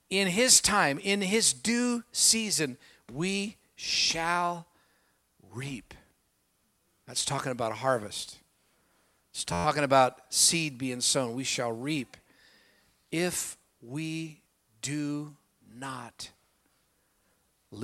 in his time in his due season we shall reap that's talking about harvest it's talking about seed being sown we shall reap if we do not